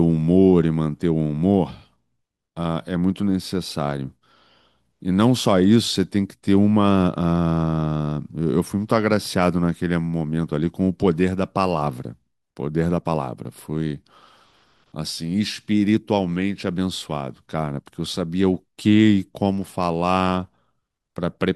humor e manter o humor ah, é muito necessário. E não só isso, você tem que ter uma. ah, eu eu fui muito agraciado naquele momento ali com o poder da palavra. Poder da palavra. Foi assim, espiritualmente abençoado, cara, porque eu sabia o que e como falar para